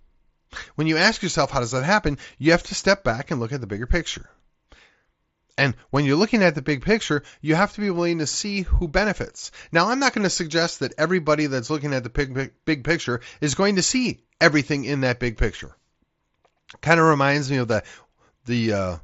When you ask yourself, how does that happen? You have to step back and look at the bigger picture. And when you're looking at the big picture, you have to be willing to see who benefits. Now, I'm not going to suggest that everybody that's looking at the big, big picture is going to see everything in that big picture. Kind of reminds me of the the uh,